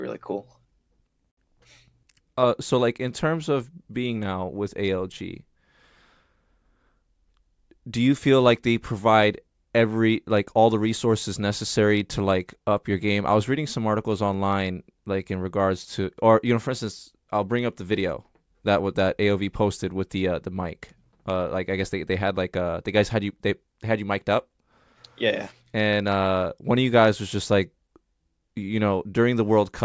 really cool. Uh, so like in terms of being now with ALG, do you feel like they provide every like all the resources necessary to like up your game? I was reading some articles online like in regards to or you know for instance I'll bring up the video that what that AOV posted with the uh, the mic. Uh, like I guess they, they had like uh the guys had you they had you mic'd up. Yeah. And uh, one of you guys was just like, you know, during the World